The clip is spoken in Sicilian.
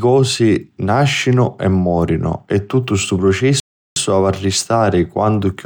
cosi nascinu e morinu e tuttu stu prucessu avi a ristari quantu chiù